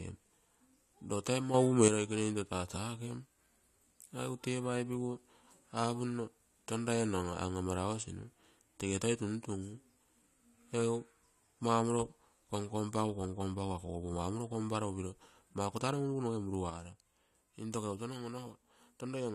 egu tepaupigu apunno ton raio nno an-amarasinu tege toi tuntungu egu maumoro konkopagu, konkanpagu ako noge mau kotaro un urugu muruaro, intoko egu ton roie on